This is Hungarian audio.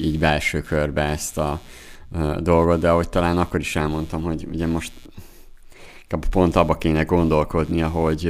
így belső körbe ezt a, dolgot, de ahogy talán akkor is elmondtam, hogy ugye most pont abba kéne gondolkodnia, hogy,